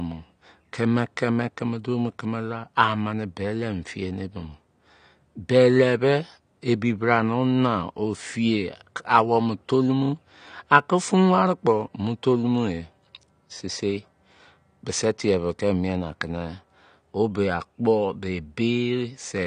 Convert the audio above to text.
mo̱. Kimi-kimi, kimi duo mu kimi la, amini beli mi fiye ni ebimo. Beli be, ebi brano na, o fiye. Awou tolumo. A ki fun wari kpo mu tolumo e. Sisei, bisi tieghe bibi ki imo mien naki ni wo be akpo, be edeese,